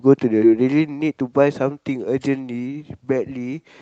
go to the really need to buy something urgently badly